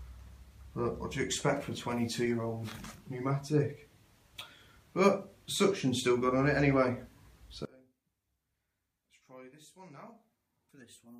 But what do you expect for a 22 year old Numatic? But suction's still good on it anyway. So let's try this one now. For this one I'm